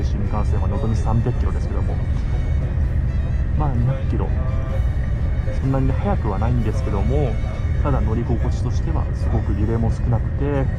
い新幹線はのぞみ300キロですけどもまあ200キロそんなに速くはないんですけどもただ乗り心地としてはすごく揺れも少なくて